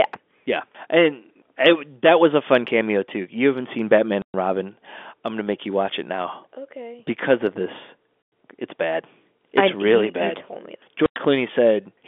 Yeah. Yeah. And it, that was a fun cameo too. You haven't seen Batman Robin. I'm going to make you watch it now. Okay. Because of this. It's bad. It's I, really he, bad. He George Clooney said